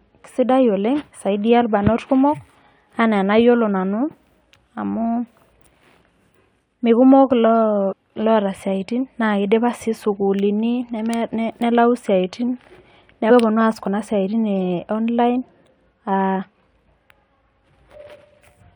sidai oleng' eisaidia ilbarnot kumok anaa enayiolo nanu, amu mee kumok iloata isiaitin naake aeidipa sii isukuulini nelayu isiaitin, neaku epuonu aas kuna siaitin e online.